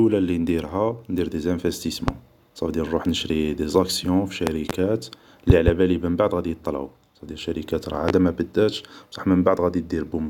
لولة لي نديرها ندير دي انفاستيسمون صافو دير نروح نشري دي اكسيون تاع شريكات لي علابالي من بعد غادي يطلعو, شركات راها عادا مبداتش بصح من بعد غادي دير بوم